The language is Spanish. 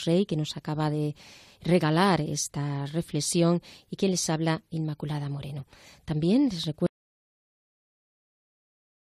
Rey, que nos acaba de regalar esta reflexión y quien les habla, Inmaculada Moreno. También les recuerdo nosotros